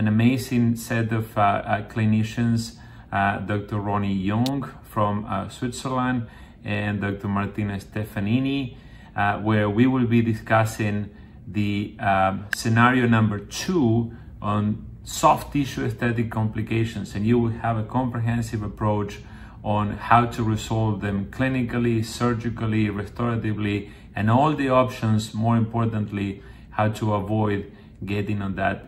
amazing set of uh, uh, clinicians, uh, Dr. Ronnie Jung from uh, Switzerland, and Dr. Martina Stefanini, uh, where we will be discussing the um, scenario number two on soft tissue aesthetic complications. And you will have a comprehensive approach on how to resolve them clinically, surgically, restoratively, and all the options, more importantly, how to avoid getting on that